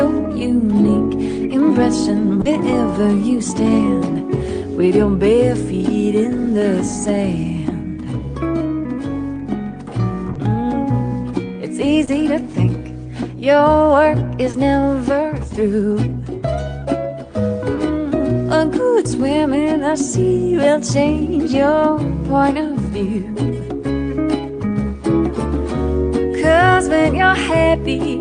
unique impression wherever you stand with your bare feet in the sand. Mm, it's easy to think your work is never through. Mm, a good swim in the sea will change your point of view. Cause when you're happy,